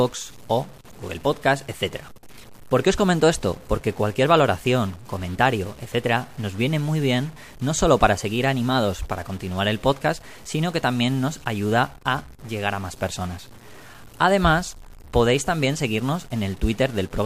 iBox o Google Podcast, etc. ¿Por qué os comento esto? Porque cualquier valoración, comentario, etc., nos viene muy bien no solo para seguir animados para continuar el podcast, sino que también nos ayuda a llegar a más personas. Además, podéis también seguirnos en el Twitter del